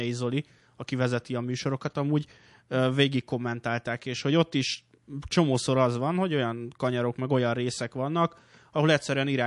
Zoli, aki vezeti a műsorokat amúgy, végig kommentálták, és hogy ott is csomószor az van, hogy olyan kanyarok, meg olyan részek vannak, ahol egyszerűen